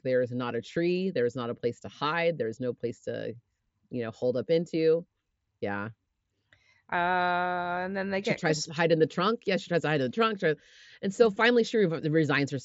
there is not a tree, there is not a place to hide, there is no place to, you know, hold up into yeah. Uh, and then they she get tries to hide in the trunk. Yeah, she tries to hide in the trunk. And so finally, she re- resigns